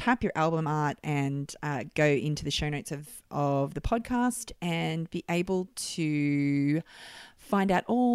tap your album art and uh, go into the show notes of, of the podcast and be able to find out all